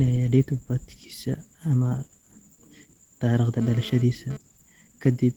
galinayaa date of birth kiisa ama tarikhda dhalashadiisa kadib